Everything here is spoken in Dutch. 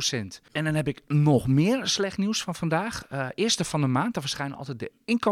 procent. En dan heb ik nog meer slecht nieuws van vandaag. Eh, eerste van de maand, daar verschijnen altijd de inkomsten